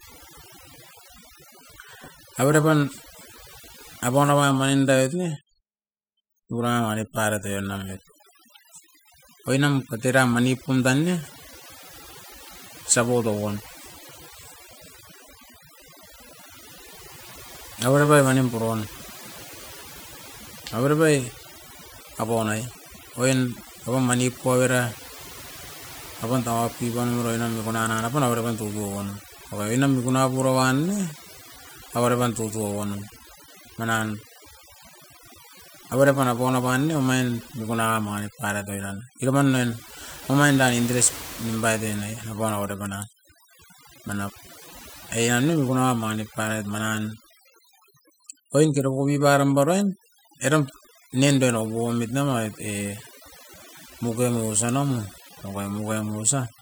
Avere pan apaun apan main dait ne, mau'an ne parait e nanga oinam patera manikum tan ia isau voto uam. Avere pan a nimpo ruam, avere pai apoa nai oin oro manip puagera apan tau aup pipan nimuroit na niguna na napuroin avere pan tupo uan. Omain nangako mikuna poro uan ne, avere pan tutou uan o. Manan averepaan apaun apan ni omain mikuna omain parait oiran, erapan nien omain daingin deresi nimpaiet e nai apuan avere pan a manap. Era ni mikuna wan manip parait mara'an oin terogo piparam parain eran ninda ro poimit na vait e, mokem osau namo avae mugemu osa.